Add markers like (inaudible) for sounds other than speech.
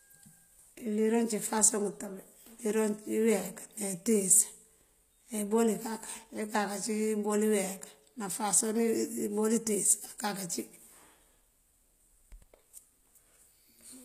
Iliroŋ ací ifasoŋ ngëëtëb: iliroŋ yeek ná itíis. Eboli kak, ekak cí ebol yeek ná fasoŋ ebol (hesitation) itíis akaka ací. (hesitation)